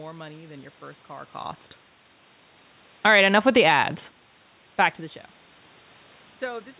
more money than your first car cost. All right, enough with the ads. Back to the show. So this